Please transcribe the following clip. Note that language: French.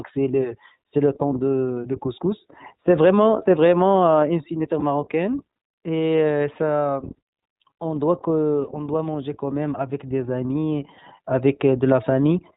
c'est le, c'est le temps de, de couscous. C'est vraiment, c'est vraiment euh, une signature marocaine et euh, ça on doit que, on doit manger quand même avec des amis, avec euh, de la famille.